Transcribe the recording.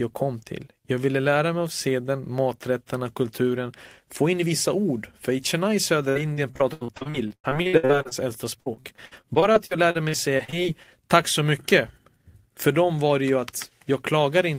jag kom till. Jag ville lära mig av seden, maträtterna, kulturen, få in vissa ord. För i Chennai, södra Indien, pratar de tamil. Tamil är världens äldsta språk. Bara att jag lärde mig säga hej, tack så mycket. För dem var det ju att jag klagar